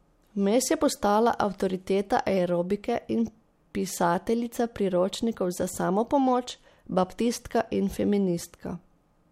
Vmes je postala avtoriteta aerobike in pisateljica priročnikov za samopomoč, baptistka in feministka.